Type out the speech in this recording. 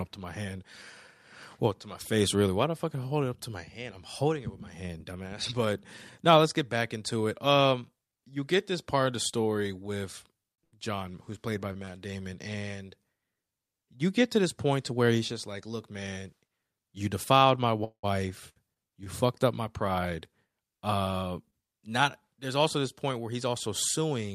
up to my hand. Well, to my face, really. Why the fuck I hold it up to my hand? I'm holding it with my hand, dumbass. But now let's get back into it. Um, you get this part of the story with John, who's played by Matt Damon, and you get to this point to where he's just like, "Look, man, you defiled my wife, you fucked up my pride." Uh, not there's also this point where he's also suing